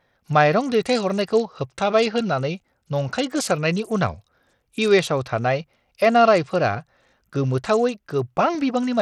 मायरं दैथायहरनायखौ होबथाबाय होन्नानै नंखाय गोसारनायनि उनाव इउ.एस.आव थानाय एन.आर.आइ.फोरा गोमोथावै गोबां बिबांनि